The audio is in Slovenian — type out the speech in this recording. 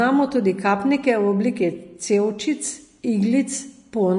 tudi kapnike v obliki cevčic, iglic,